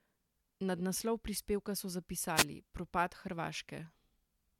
Nad naslov prispevka so zapisali: "Propad Hrvaške".